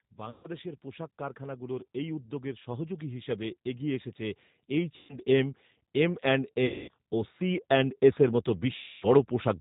বাংলাদেশের পোশাক কারখানাগুলোর এই উদ্যোগের সহযোগী হিসাবে এগিয়ে এসেছে এইচঅ্যান্ডএম, এমঅ্যান্ডএস ও সিঅ্যান্ডএসের মতো বিশ্বের বড় পোশাক